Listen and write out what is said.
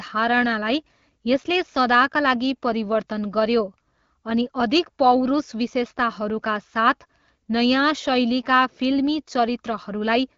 अवधारणालाई यसले सदाका लागि परिवर्तन गऱ्यो अनि अधिक पौरुष विशेषताहरूका साथ नयाँ शैलीका फिल्मी चरित्रहरूलाई